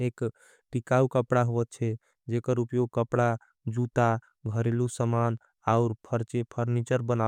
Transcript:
एक टिकाव कपड़ा होवत छे जेका रूपयो। कपड़ा जूता घरिलू समान और फर्णीचर बनावे